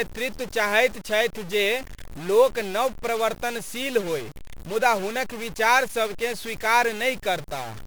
नेतृत्व चाहैत छथि जे लोक नवप्रवर्तनशील होय मुदा हुनक विचारसभकेँ स्वीकार नहि करताह।